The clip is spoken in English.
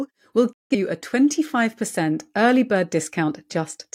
we'll you a 25% early bird discount just to